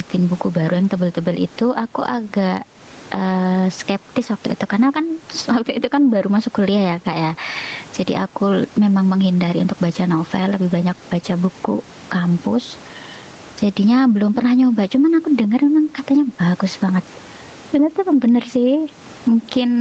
nerbitin buku baru yang tebel-tebel itu, aku agak eh, skeptis waktu itu. Karena kan waktu itu kan baru masuk kuliah ya, Kak ya. Jadi aku memang menghindari untuk baca novel, lebih banyak baca buku kampus Jadinya belum pernah nyoba, cuman aku dengar memang katanya bagus banget. Bener tuh bener sih. Mungkin